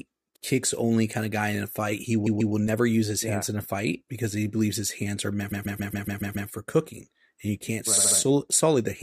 kicks only kind of guy in a fight. He will never use his hands yeah. in a fight because he believes his hands are meant for cooking, and you can't right. sully the